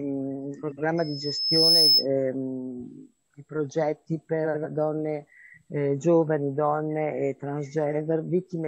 mm, un programma di gestione ehm, di progetti per donne eh, giovani, donne e transgender vittime